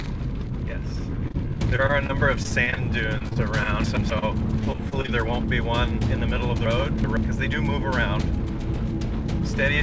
walk. Yes. There are a number of sand dunes around, so hopefully there won't be one in the middle of the road because they do move around steady as